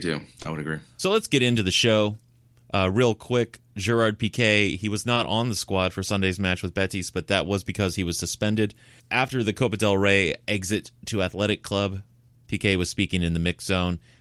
too. I would agree. So let's get into the show. Uh, real quick, Gerard Piqué, he was not on the squad for Sunday's match with Betis, but that was because he was suspended. After the Copa del Rey exit to Athletic Club, Piqué was speaking in the mixed zone